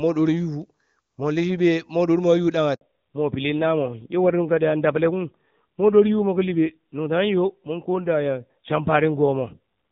mo ɗor yu mo liɓe mwa ɗor mwa yuu danghat mwa pili namo ye were nuŋ ka jan daɓale kung mo ɗor yu mo ka liɓe nuŋ tanghe yo mon kon da shampari gomo